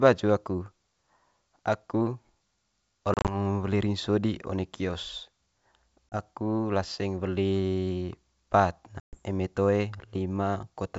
baju aku olo ngo weli rinso di one kios aku laseng weli pat ne eme toe lima ko